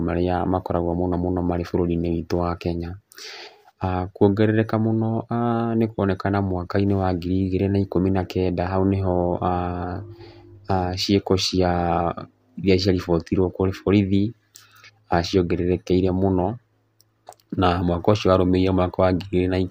marĩa makoragwo mũno mũno marĩ bũrũri-inĩ witũ wa Kenya. Kuongerereka mũno nĩ kũroneka mwaka-inĩ wa ngiri igĩrĩ na kenda, hau nĩho ciĩko cia irĩa cia ribotirwo kũrĩ borithi ciongererekeire mũno na mwaka ũcio warũmĩrĩire mwaka wa ngiri